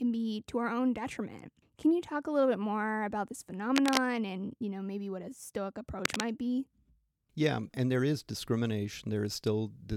can be to our own detriment. Can you talk a little bit more about this phenomenon and, you know, maybe what a Stoic approach might be? Yeah, and there is discrimination. There is still